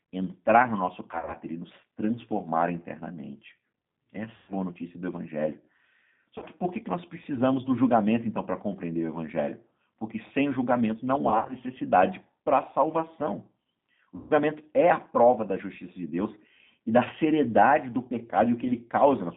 entrar no nosso caráter e nos transformar internamente. Essa boa notícia do Evangelho. Só que por que nós precisamos do julgamento, então, para compreender o Evangelho? porque sem o julgamento não há necessidade para a salvação. O julgamento é a prova da justiça de Deus e da seriedade do pecado e o que ele causa na